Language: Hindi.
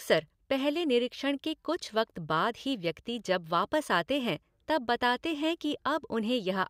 अक्सर, पहले निरीक्षण के कुछ वक़्त बाद ही व्यक्ति जब वापस आते हैं तब बताते हैं की अब उन्हें यह